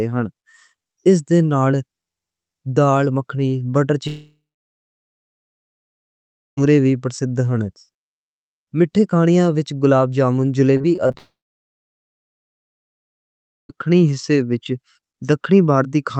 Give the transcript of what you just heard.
دے ہن۔ اس دے نال دال، مکھنی، بٹر بھٹورے وی پسند ہن۔ میٹھے کھانیاں وچ گلاب جامن، جلیبی اتے جنوبی حصے وچ جنوبی بھارتیہ